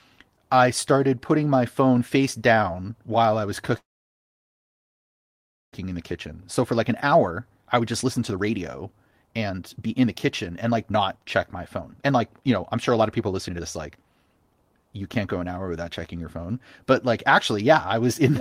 I started putting my phone face down while I was cooking in the kitchen. So for like an hour, I would just listen to the radio and be in the kitchen and like not check my phone. And like, you know, I'm sure a lot of people are listening to this like, you can't go an hour without checking your phone. But like actually, yeah, I was in